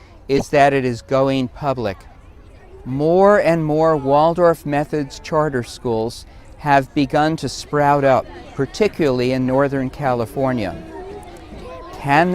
is that it is going public. More and more Waldorf Methods charter schools have begun to sprout up, particularly in Northern California. Can